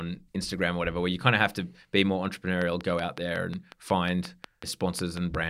on Instagram or whatever, where you kind of have to be more entrepreneurial, go out there and find sponsors and brand